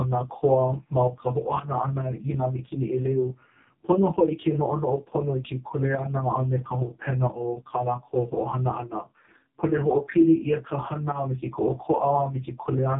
nā koa ma o ka hoʻohana ʻana i nā mīkini ʻeleu, pono hoʻi ke noʻonoʻo pono i ke kuleana a me ka hopena o kā lākou hoʻohana ʻana. Pono e hoʻopili ʻia ka hana me ke kūʻokoʻa a me ke kuleana